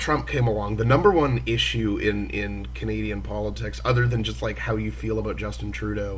Trump came along, the number one issue in in Canadian politics, other than just like how you feel about Justin Trudeau,